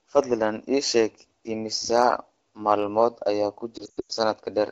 fadlan ii sheeg imisa maalmood ayaa ku jira sanad dheer